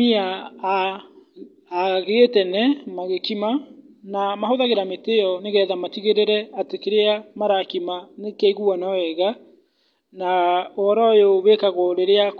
a, a gĩtene magĩkima, na mahũthagĩra mĩtĩ ĩyo nĩgetha matigĩrĩre atĩ kĩria marakima nĩkĩaiguana wega, na ũhoro ũyũ wĩkagwo rĩrĩa